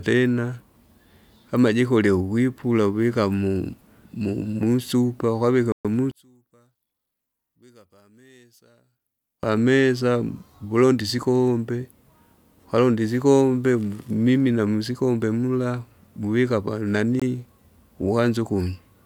tena, kama jikolie ukwipula uvika mu- mu- musupa, ukavike musupa, vika pamesa, pamesa vulonda isikombe, ukalonda isikombe, mmimina musikombe mula, muvika panani, uanze ukunywa.